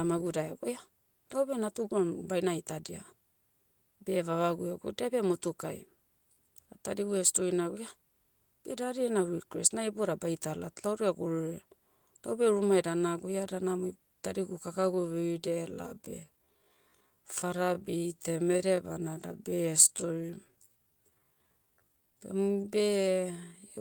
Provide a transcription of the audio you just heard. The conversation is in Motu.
tamagu da ego ia, doh beh natug eram, baina itadia. Beh vavagu ego dia beh motukai. Tadigu estori nago ia, beh dadi ena request na iboda baitalat laude gorere. Laube rumai da nago ia da namo, tadigu kakagu verida ela beh, fada beitam edebana da beie storim. Beh umbe, ia